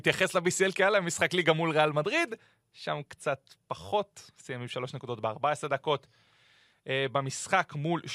מתייחס ל-BCL כי היה להם משחק ליגה מול ריאל מדריד, שם קצת פחות, סיים עם שלוש נקודות ב-14 דקות. Uh, במשחק מול